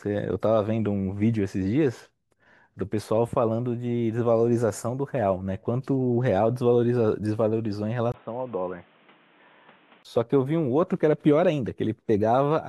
você- eu tava vendo um vídeo esses dias do pessoal falando de desvalorização do real, né? Quanto o real desvaloriza, desvalorizou em relação ao dólar. Só que eu vi um outro que era pior ainda, que ele pegava a